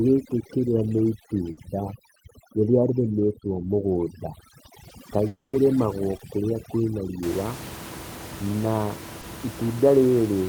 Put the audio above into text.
gĩkĩ kĩrĩa nĩ itunda, rĩrĩa rĩrĩmĩtwo mũgũnda, kaingĩ rĩrĩmagwo kũrĩa kwĩna riũa, na itunda rĩrĩ